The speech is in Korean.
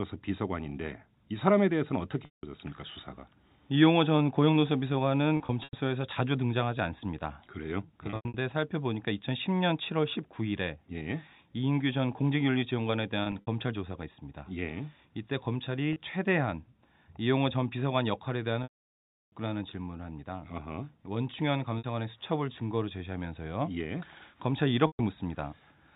비서관인데 이 사람에 대해서는 어떻게 이루어졌습니까 수사가? 이용호 전 고용노사 비서관은 검찰소에서 자주 등장하지 않습니다. 그래요? 예. 그런데 예. 살펴보니까 2010년 7월 19일에 예. 이인규 전 공직윤리지원관에 대한 검찰 조사가 있습니다. 예. 이때 검찰이 최대한 이용호 전 비서관 역할에 대한 접근하는 질문을 합니다. 아하. 원충현 감사관의 수첩을 증거로 제시하면서요. 예. 검찰이 이렇게 묻습니다.